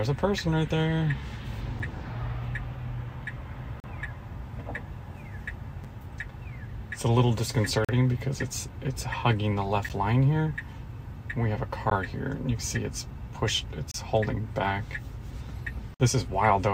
a person right there. It's a little disconcerting because it's it's hugging the left line here. We have a car here, and you can see it's pushed, it's holding back. This is wild though.